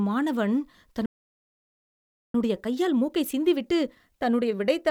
மாணவன் தன்னுடைய கையால் மூக்கை சிந்திவிட்டு தன்னுடைய விடைத்தாளில்